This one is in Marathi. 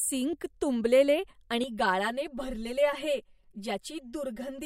सिंक तुंबलेले आणि गाळाने भरलेले आहे, ज्याची दुर्गंधी